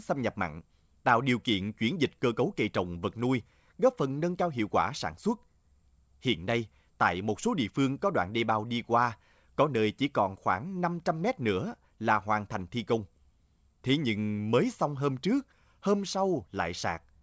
xâm nhập mặn, tạo điều kiện chuyển dịch cơ cấu cây trồng vật nuôi, góp phần nâng cao hiệu quả sản xuất. Hiện nay, tại một số địa phương có đoạn đê bao đi qua có nơi chỉ còn khoảng 500 mét nữa là hoàn thành thi công. Thế nhưng mới xong hôm trước, hôm sau lại sạc.